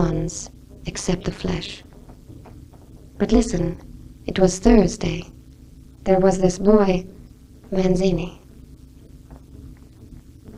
bonds except the flesh. But listen, it was Thursday. There was this boy, Manzini.